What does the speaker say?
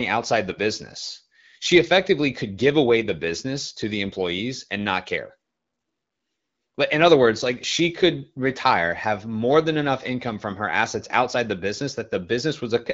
outside the business. She effectively could give away the business to the employees and not care but in other words, like she could retire, have more than enough income from her assets outside the business that the business was